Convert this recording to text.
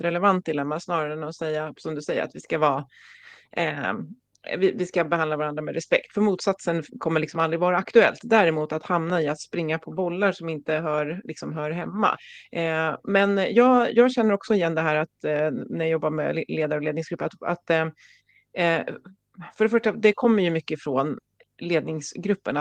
relevant dilemma snarare än att säga, som du säger, att vi ska vara eh, vi, ska behandla varandra med respekt, för motsatsen kommer liksom aldrig vara aktuellt. Däremot att hamna i att springa på bollar som inte hör, liksom hör hemma. Eh, men jag, jag, känner också igen det här att eh, när jag jobbar med ledare och ledningsgrupp, att, att eh, eh, för det första, det kommer ju mycket från ledningsgruppen